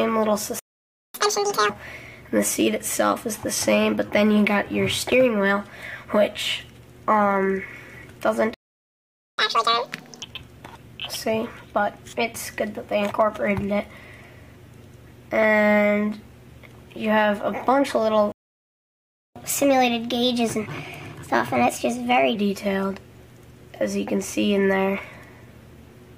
little suspension detail. And the seat itself is the same, but then you got your steering wheel, which um, doesn't actually turn. See, but it's good that they incorporated it. And you have a bunch of little simulated gauges and stuff and it's just very detailed as you can see in there.